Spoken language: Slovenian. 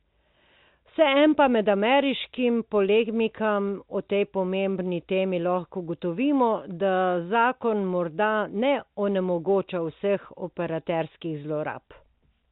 Vseeno pa med ameriškimi polemikami o tej pomembni temi lahko ugotovimo, da zakon morda ne onemogoča vseh operaterskih zlorab.